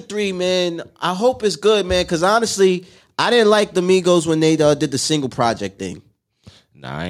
Three, man. I hope it's good, man. Because honestly, I didn't like the Migos when they uh, did the single project thing. Nah, I